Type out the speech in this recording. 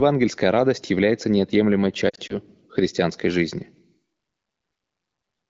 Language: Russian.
евангельская радость является неотъемлемой частью христианской жизни.